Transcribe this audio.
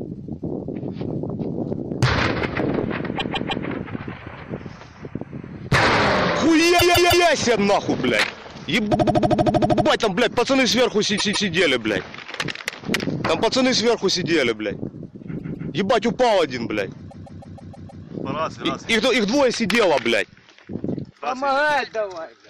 Хуя себе нахуй, блядь! Ебать, там, блядь, пацаны сверху сидели, блядь. Там пацаны сверху сидели, блядь. Ебать, упал один, блядь. Ну, раз, раз. Их, их двое сидело, блядь. Помогай давай,